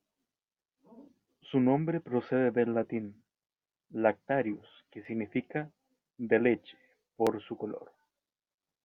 Su nombre procede del latín "lactarius", que significa "de leche", por su color.